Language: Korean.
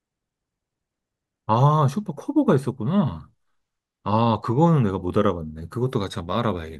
아, 쇼파 커버가 있었구나. 아, 그거는 내가 못 알아봤네. 그것도 같이 한번 알아봐야겠네.